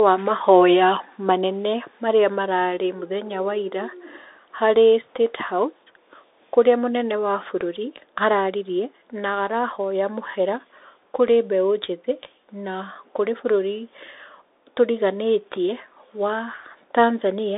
wa mahoya manene marĩa mararĩ mũthenya wa ira harĩ statehouse .Kũrĩa mũnene wa bũrũri araririe na arahoya mũhera kũrĩ mbeũ njĩthĩ na kũrĩ bũrũri tũriganĩtie wa Tanzania